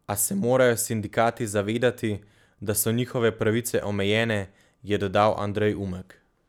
A se morajo sindikati zavedati, da so njihove pravice omejene, je dodal Andrej Umek.